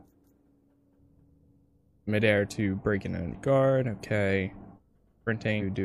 Midair to break an enemy guard. Okay. Printing to do